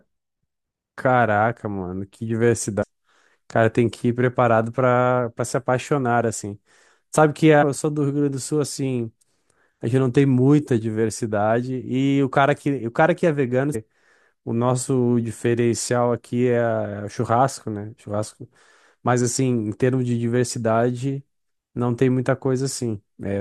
Caraca, mano, que diversidade cara, tem que ir preparado para para se apaixonar, assim. Sabe que a eu sou do Rio Grande do Sul, assim, a gente não tem muita diversidade. E o cara que, o cara que é vegano O nosso diferencial aqui é a- é o churrasco, né? Churrasco. Mas assim, em termos de diversidade, não tem muita coisa assim. É